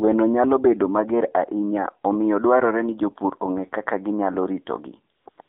Gweno nyalo bedo mager ahinya, omiyo dwarore ni jopur ong'e kaka ginyalo ritogi.